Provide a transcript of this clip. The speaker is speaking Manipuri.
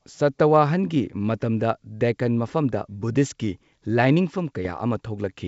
ꯁꯇꯋꯥꯍꯟꯒꯤ ꯃꯇꯝꯗ ꯗꯦꯛꯀꯥꯟ ꯃꯐꯝꯗ ꯕꯨꯙꯤꯁꯠꯀꯤ ꯂꯥꯏꯅꯤꯡꯐꯝ ꯀꯌꯥ ꯑꯃ ꯊꯣꯛꯂꯛꯈꯤ꯫